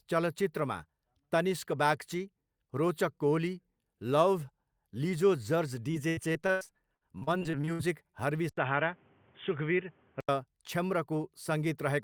चलचित्रमा Tanishk Bagchi, Rochak Kohli, Lauv, Lijo George DJ Chetas, Manj music Harbi Sahara, Sukhbir र क्षम्रको सङ्गीत रहेको